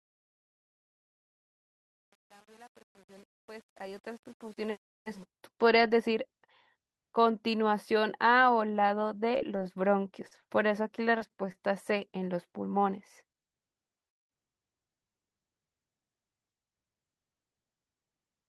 de, ¿sí? En cambio, la preposición, pues hay otras preposiciones, tú podrías decir continuación a o lado de los bronquios. Por eso aquí la respuesta C, en los pulmones.